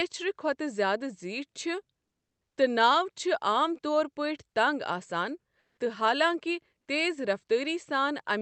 زیچھرٕ کھوتہٕ زیادٕ زیٖٹھ چھ، تہٕ ناو چھِ عام طور پٲٹھۍ تنگ آسان، تہٕ حالانٛکِہ تیز رفتٲری سان